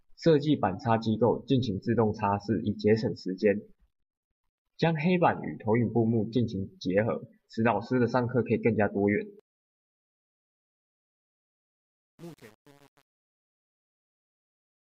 设计板擦机构，进行自动擦拭，以节省时间。将黑板与投影布幕进行结合，使老师的上课可以更加多元。目前市面上较常使用的为两种，